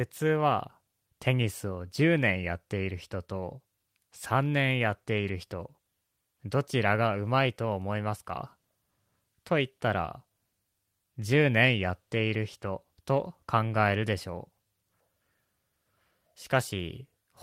通はテニスを10年やっている人と3年やっている人どちらがうまいと思いますかと言ったら、10年やっている人と考えるでしょう。しかし、